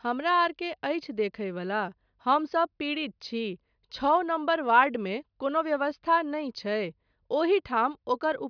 हमरा आर के अछि देखय बला, हमसब पीड़ित छी, छओ नम्बर वार्डमे कोनो व्यवस्था नहि छै, ओहि ठाम ओकर